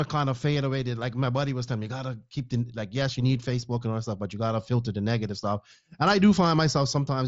to kind of fade away. That like my buddy was telling me, you gotta keep the like yes, you need Facebook and all that stuff, but you gotta filter the negative stuff. And I do find myself sometimes